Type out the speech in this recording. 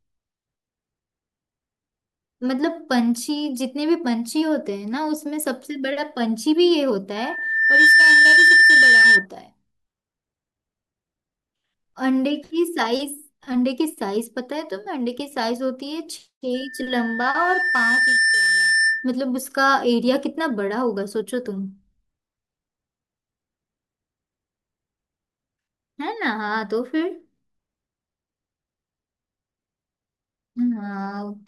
मतलब पंछी जितने भी पंछी होते हैं ना उसमें सबसे बड़ा पंछी भी ये होता है और इसका अंडा भी सबसे बड़ा होता है अंडे की साइज अंडे की साइज पता है तुम्हें अंडे की साइज होती है छह इंच लंबा और पांच इंच चौड़ा मतलब उसका एरिया कितना बड़ा होगा सोचो तुम है ना हाँ तो फिर हाँ